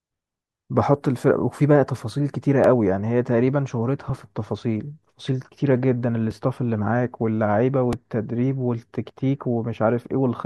بحط الفرق وفي بقى تفاصيل كتيرة قوي يعني هي تقريبا شهرتها في التفاصيل تفاصيل كتيرة جدا الاستاف اللي معاك واللعيبة والتدريب والتكتيك ومش عارف ايه